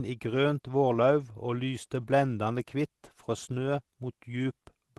i grønt vårlauv og lyste blendande kvitt frå snø mot djup,